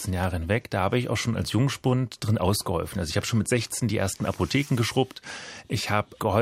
Jahre hinweg. Da habe ich auch schon als Jungspund drin ausgeholfen. Also ich habe schon mit 16 die ersten Apotheken geschrubbt. Ich habe